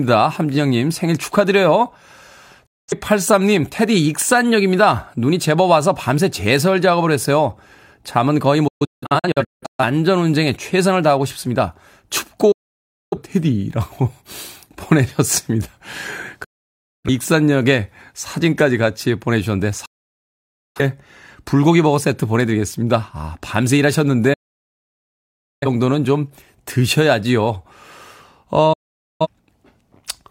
함진영님 생일 축하드려요. 3283님 테디 익산역입니다. 눈이 제법 와서 밤새 제설 작업을 했어요. 잠은 거의 못 잤지만 열차 안전 운행에 최선을 다하고 싶습니다. 춥고 테디라고 보내셨습니다. 익산역에 사진까지 같이 보내주셨는데 불고기 버거 세트 보내드리겠습니다. 아 밤새 일하셨는데 정도는 좀 드셔야지요. 어